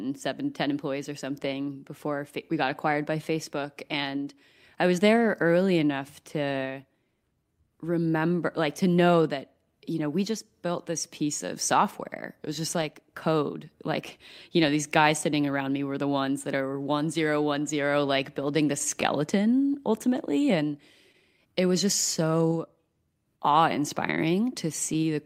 seven ten employees or something before we got acquired by facebook and I was there early enough to remember, like, to know that you know, we just built this piece of software. It was just like code. Like, you know, these guys sitting around me were the ones that are 1010, like building the skeleton ultimately. And it was just so awe inspiring to see the